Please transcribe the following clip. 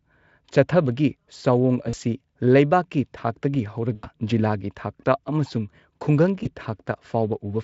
ꯆꯠꯊꯕꯒꯤ ꯁꯛꯑꯣꯡ ꯑꯁꯤ ꯂꯩꯕꯥꯛꯀꯤ ꯊꯥꯛꯇꯒꯤ ꯍꯧꯔꯒ ꯖꯤꯂꯥꯒꯤ ꯊꯥꯛꯇ ꯑꯃꯁꯨꯡ ꯈꯨꯡꯒꯪꯒꯤ ꯊꯥꯛꯇ ꯐꯥꯎꯕ ꯎꯕ